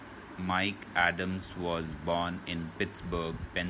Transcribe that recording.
Mike Adams was born in Pittsburgh,